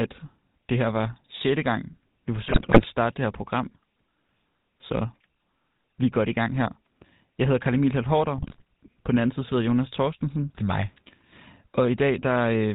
at det her var sjette gang, vi forsøgte at starte det her program. Så vi er godt i gang her. Jeg hedder Karl Emil Halvorter. På den anden side sidder Jonas Thorstensen. Det er mig. Og i dag der øh,